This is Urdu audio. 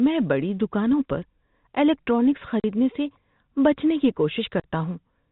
میں بڑی دکانوں پر الیکٹرانکس خریدنے سے بچنے کی کوشش کرتا ہوں